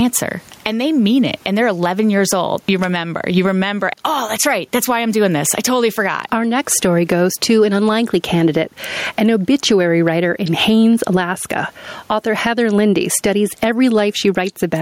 cancer, and they mean it. And they're 11 years old. You remember. You remember. Oh, that's right. That's why I'm doing this. I totally forgot. Our next story goes to an unlikely candidate, an obituary writer in Haines, Alaska. Author Heather Lende studies every life she writes about